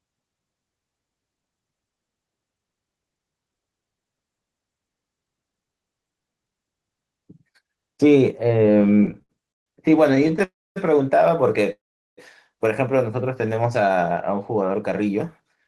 Sí, em, sí, bueno, yo te preguntaba porque, por ejemplo, nosotros tenemos a, a un jugador Carrillo